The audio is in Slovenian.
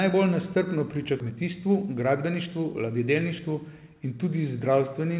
najbolj nestrpno pričakujejo kmetijstvu, gradbeništvu, ladjedelništvu in tudi zdravstveni